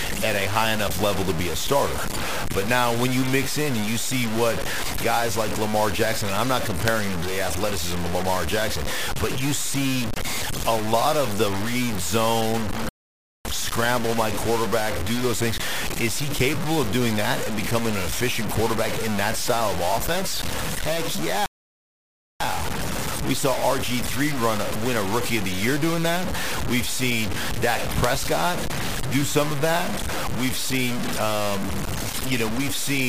at a high enough level to be a starter. But now when you mix in and you see what guys like Lamar Jackson, and I'm not comparing him to the athleticism of Lamar Jackson, but you see a lot of the read zone, scramble my quarterback, do those things. Is he capable of doing that and becoming an efficient quarterback in that style of offense? Heck yeah. We saw RG3 run win a rookie of the year doing that. We've seen Dak Prescott do some of that. We've seen, um, you know, we've seen